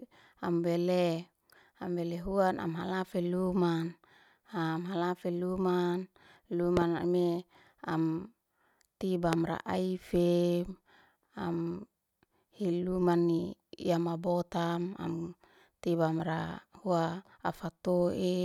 ambele ambele huan amhafe luman amhalafe luman luman ame tiba mraaife hiluamani yama bota tiba mraa hua katatoa.